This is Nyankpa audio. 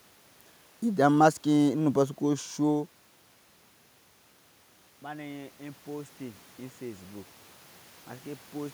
ɛdan onupɔɔ sukubo shɔɔ mani posting in facebook masin ki podting